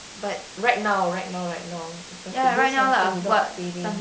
but right now right now right now if I could do something without failing